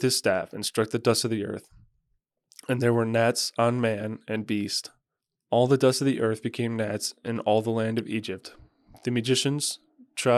his staff, and struck the dust of the earth. And there were gnats on man and beast. All the dust of the earth became gnats in all the land of Egypt. The magicians tried